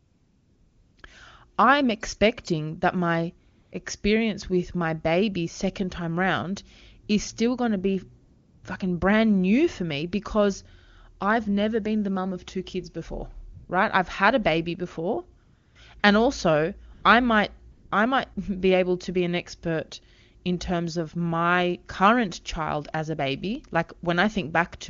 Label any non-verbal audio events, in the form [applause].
i'm expecting that my experience with my baby second time round is still going to be fucking brand new for me because I've never been the mum of two kids before, right? I've had a baby before. And also, I might I might [laughs] be able to be an expert in terms of my current child as a baby. Like when I think back to